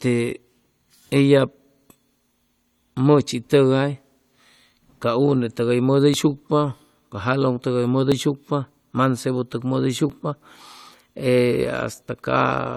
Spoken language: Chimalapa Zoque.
ellap mʉchi tʉgay ca unetʉgay mʉdʉyshucpa ca jalʉŋ tʉgay mʉdʉyshucpa mansebu tʉg mʉdʉyshucpa e hasta ca